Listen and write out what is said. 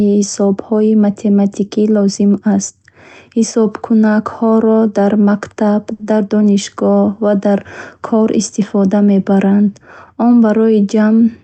ҳисобҳои математикӣ лозим аст. Ҳисобкунакҳорро дар мактаб ,дар донишгоҳ ,ва дар кор, истифода мебаранд. Он барои ҷамъ